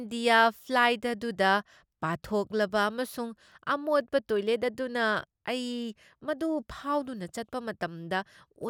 India flight ꯑꯗꯨꯗ ꯄꯥꯊꯣꯛꯂꯕ ꯑꯃꯁꯨꯡ ꯑꯃꯣꯠꯄ ꯇꯣꯏꯂꯦꯠ ꯑꯗꯨꯅ ꯑꯩ ꯃꯗꯨ ꯐꯥꯎꯗꯨꯅ ꯆꯠꯄ ꯃꯇꯝꯗ